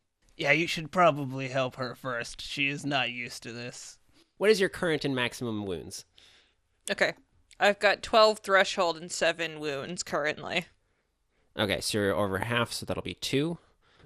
Yeah, you should probably help her first. She is not used to this. What is your current and maximum wounds? Okay. I've got 12 threshold and 7 wounds currently. Okay, so you're over half, so that'll be two.